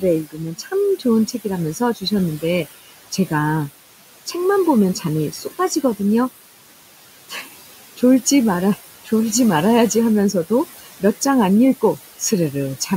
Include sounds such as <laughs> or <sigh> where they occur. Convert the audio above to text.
읽으면 참 좋은 책이라면서 주셨는데, 제가 책만 보면 잠이 쏟아지거든요. <laughs> 졸지 말아, 졸지 말아야지 하면서도 몇 장 안 읽고 스르르 잠이